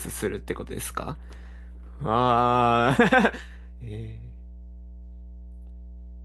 スするってことですかああー、えー